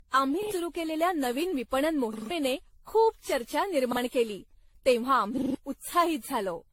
आम्ही सुरू केलेल्या नवीन विपणन मोहिमेने खूप चर्चा निर्माण केली तेव्हा आम्ही उत्साहित झालो.